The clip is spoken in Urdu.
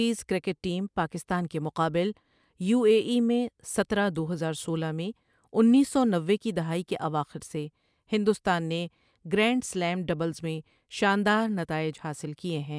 انڈیز کرکٹ ٹیم پاکستان کے مقابل، یو اے ای میں سترہ دو ہزار سولہ میں انیس سو نوے کی دہائی کے اواخر سے ہندوستان نے گرینڈ سلیم ڈبلز میں شاندار نتائج حاصل کیے ہیں۔